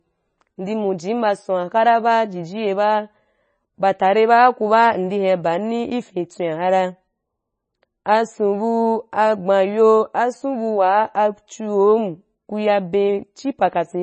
ndi mujim ba ason wa ka ra ba jiji ye ba, ba tare ba a ku ba ndi ya baní ki fyin tswen wa a raa, ason bu a gbanyo ason bu wa a chu hom ku ya ben chi pa wa kapyin